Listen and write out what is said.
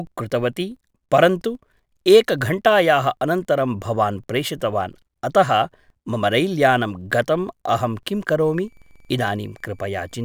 book कृतवती परन्तु एकघण्टायाः अनन्तरं भवान् प्रेषितवान् अतः मम रैल्यानं गतं अहं किं करोमि इदानीं कृपया